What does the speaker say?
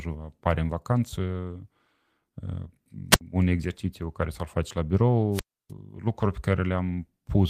apare în vacanță, un exercițiu care să-l faci la birou, lucruri pe care le-am